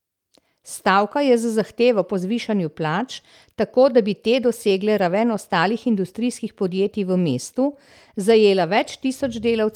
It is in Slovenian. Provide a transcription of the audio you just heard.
Stavka je z zahtevo po zvišanju plač, tako da bi te dosegle raven ostalih industrijskih podjetij v mestu, zajela več tisoč delavcev